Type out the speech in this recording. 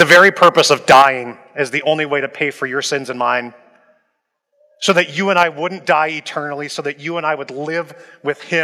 the very purpose of dying as the only way to pay for your sins and mine, so that you and I wouldn't die eternally, so that you and I would live with him